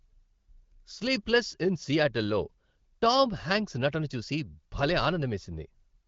"Sleepless in Seattle" లో Tom Hank నటన చూసి భలే ఆనందమేసింది.